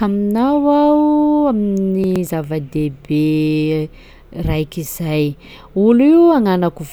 aminao aho amin'ny zava-dehibe raiky izay, olo io agnanako